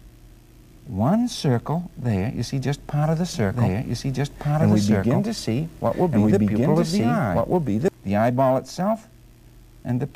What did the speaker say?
One circle there, you see just part of the circle, and we begin to see what will be the pupil of the eye, the eyeball itself and the